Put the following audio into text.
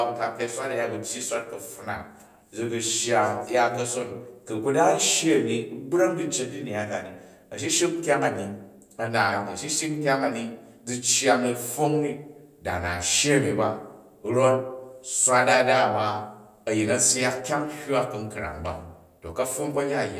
bu taka̱i swat aya bu tyyi u̱ swat ka̱pfun na, zi gu̱ shya ya ka̱son, to ku da n shyi a̱ni u̱ bra̱k chicet chi nnyyai kani, a̱shirshik nkyang a̱ni, a̱ na, a̱shirshik u̱kyang a̱ni zi aygn ko ni da na u shyi a̱mi ba kot swat a dama, a̱yin a̱n syak kyang sujwa ka̱nkrang ba. To ka̱ptun ko mjan a̱